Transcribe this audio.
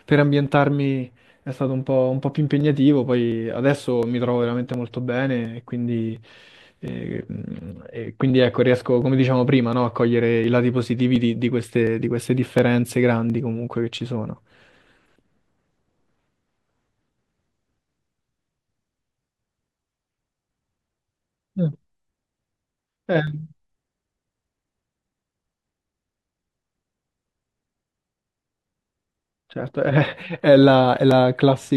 per ambientarmi è stato un po', un po' più impegnativo, poi adesso mi trovo veramente molto bene e quindi, eh, mh, e quindi ecco, riesco, come diciamo prima, no, a cogliere i lati positivi di, di queste, di queste differenze grandi comunque che ci sono. Mm. Eh, Certo, è, è la, è la